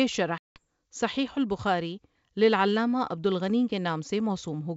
شرح صحیح البخاری للعلامه عبد الغني کے نام سے موسوم